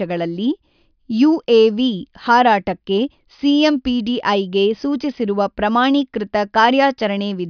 ಪ್ರದೇಶಗಳಲ್ಲಿ ಯುಎವಿ ಹಾರಾಟಕ್ಕೆ ಸಿಎಂಪಿಡಿಐಗೆ ಸೂಚಿಸಿರುವ ಪ್ರಮಾಣೀಕೃತ ಕಾರ್ಯಾಚರಣೆ